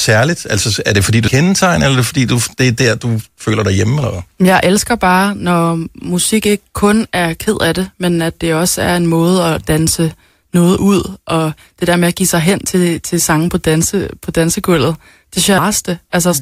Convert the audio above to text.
særligt? Altså, er det fordi, du kendetegn, eller er det fordi, du, det er der, du føler dig hjemme? Eller? Jeg elsker bare, når musik ikke kun er ked af det, men at det også er en måde at danse noget ud, og det der med at give sig hen til, til sange på, danse, på dansegulvet, det synes jeg rareste. Altså sådan,